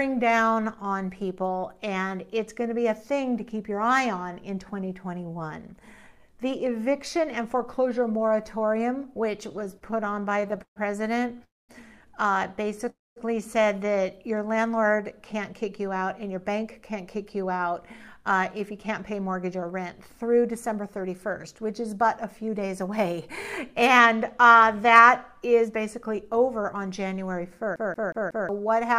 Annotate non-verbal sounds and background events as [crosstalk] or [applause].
down on people, and it's going to be a thing to keep your eye on in 2021. The eviction and foreclosure moratorium, which was put on by the president, uh, basically said that your landlord can't kick you out and your bank can't kick you out uh, if you can't pay mortgage or rent through December 31st, which is but a few days away. [laughs] And uh, that is basically over on January 1st. what